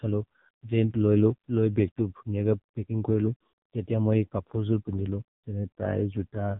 सलो। जैम् तु लोइलो, लोइ बेक्तु धुनिअ क पेकिन्ग् कोइ लो, एतिअ मै कफोर्जोर् पुन् धिलो। जने त अए जुत